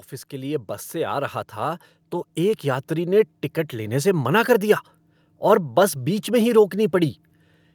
Office के लिए bus से आ रहा था, तो एक यात्री ने टिकट लेने से मना कर दिया और बस बीच में ही रोकनी पड़ी।